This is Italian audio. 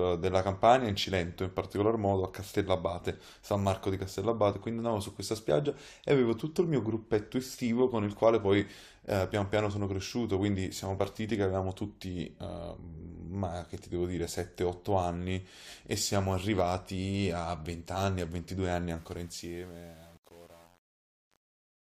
della Campania, in Cilento in particolar modo, a Castellabate, San Marco di Castellabate, quindi andavo su questa spiaggia e avevo tutto il mio gruppetto estivo con il quale poi eh, pian piano sono cresciuto, quindi siamo partiti che avevamo tutti, eh, ma che ti devo dire, 7-8 anni e siamo arrivati a 20 anni, a 22 anni ancora insieme, ancora ehm,